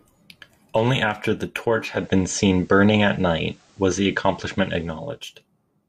Only after the torch had been seen burning at night was the accomplishment acknowledged.